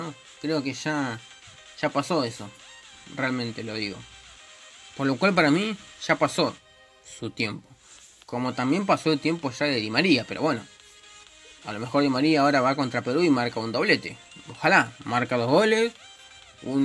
¿no? Creo que ya, ya pasó eso. Realmente lo digo. Por lo cual para mí ya pasó su tiempo. Como también pasó el tiempo ya de Di María, pero bueno, a lo mejor Di María ahora va contra Perú y marca un doblete. Ojalá, marca dos goles, un